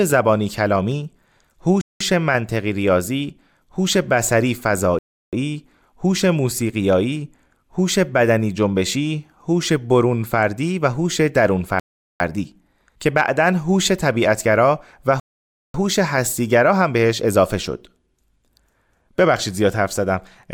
زبانی کلامی هوش منطقی ریاضی هوش بصری فضایی هوش موسیقیایی هوش بدنی جنبشی هوش برون فردی و هوش درون فردی که بعدا هوش طبیعتگرا و هوش هستیگرا هم بهش اضافه شد. ببخشید زیاد حرف زدم.